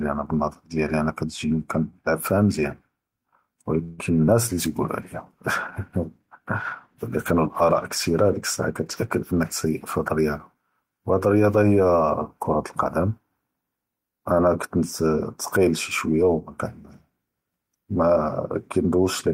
אני בלנזר דיאלי כתג’ינה כנל’עב פיה מיז’אן, אך אלאנסאן לי תי’קולו עליא, ראח לא כאנו אלאארא’ כתירה, הדיק אלסעה ת’מה כיתת’אכ’ד אנכ סי’א פ האד אלריאצ’ה, ו האד אלריאצ’ה היא קוראת אלפוטבול, אני כנתתקיל שי שווייה ו כנבקא מא, מא נדוש